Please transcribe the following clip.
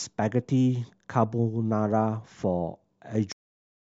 Spaghetti Carbonara for Adriene